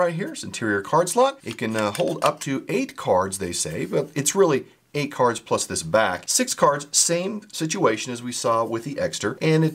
right here, it's interior card slot. It can uh, hold up to eight cards, they say, but it's really eight cards plus this back. Six cards, same situation as we saw with the Ekster, and it,